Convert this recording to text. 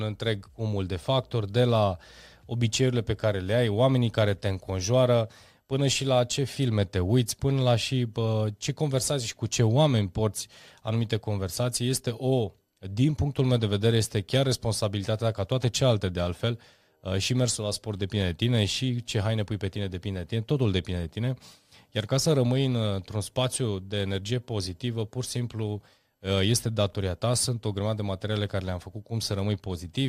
întreg cumul de factori, de la obiceiurile pe care le ai, oamenii care te înconjoară, până și la ce filme te uiți, până la și uh, ce conversații și cu ce oameni porți anumite conversații. Este o, din punctul meu de vedere, este chiar responsabilitatea ca toate celelalte de altfel, uh, Uh, și mersul la sport depinde de tine și ce haine pui pe tine depinde de tine, totul depinde de tine. Iar ca să rămâi într-un spațiu de energie pozitivă, pur și simplu uh, este datoria ta, sunt o grămadă de materiale care le-am făcut, cum să rămâi pozitiv